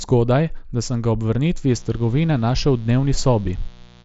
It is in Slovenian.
zgodaj, da sem ga ob vrnitvi iz trgovine našel v dnevni sobi.